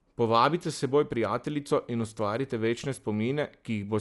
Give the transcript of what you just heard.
Povabite s seboj prijateljico in ustvarite večne spomine, ki jih